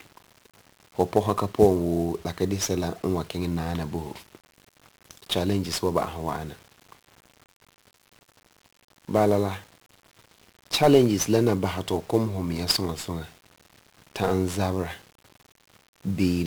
Challenges la ni basɛ ti fu kumese fu miŋa suŋa suŋa ta'am zabera beere